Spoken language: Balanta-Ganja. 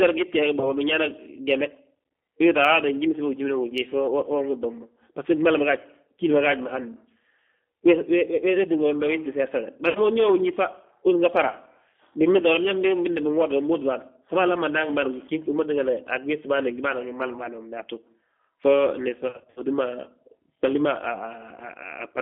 gii bgeege bo binyaana, geme, we wéeti a waati we, njiminsibi ngi njimin ngu ujiif, wee ugi bwom mo baso, gmali ma gaaj, gjíli ma gaaj handommu. Wee tínga hando wii tti seertanle, bari mo ndu uyaa hun yís bà, hú ttin ŋaba raa, binbinte, biñaŋ mbinte, boobi bân sam alama daangi bâan gíŧ wi ma tíngani aɓéŧ bâan, bâan ma ngi gmali bâan ma bindatu, fo nesba btooti ma a